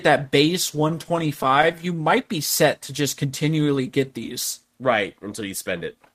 that base 125, you might be set to just continually get these. Right, until you spend it.